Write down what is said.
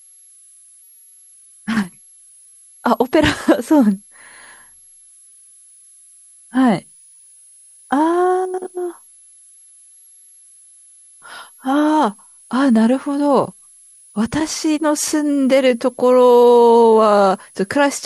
はい。あ、オペラ、そう。はい。あーあー、あー、なるほど。私の住んでるところは、ちょっとクライスト